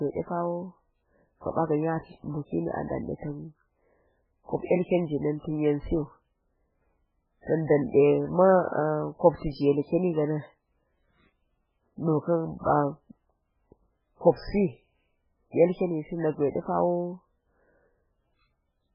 ɗepa̱wo ga̱pa̱ ga nya bokini an da̱ni ɗe ta̱n kop ilkeni jina̱n ta̱n yensi tan ɗanɗe man kopti ji ilkeni ga̱na̱n nuka̱n ba kopsi yelkeni na̱k guwai deppawo